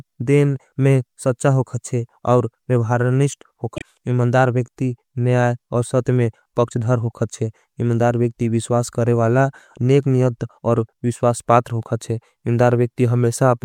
में सच्चा होगाच्छे और वेभारनिष्ट। होगाच्छे हिमान्दार वेक्ति नयाय और सत्य में पक्चधर होगाच्छे। हिमान्दार वेक्ति विश्वास करे वाला नेक नियत और विश्वास पात्र। होगाच्छे हिमान्दार वेक्ति हमेशा